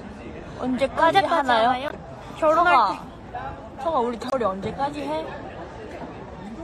언제까지 언제까지 하나요? 하나요? 결혼할 때. 서가 우리 장거리 언제까지 해?